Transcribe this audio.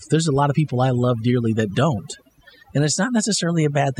There's a lot of people I love dearly that don't. And it's not necessarily a bad